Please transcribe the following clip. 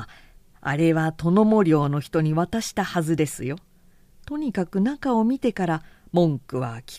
あれは殿も領の人に渡したはずですよ。とにかく中を見てから文句は聞